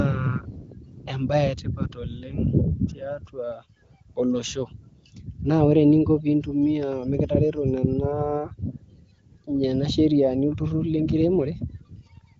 naa embaye etipat oleng tiatua olosho naa ore eninko pintumìa mikitareto nena sheriani olturruri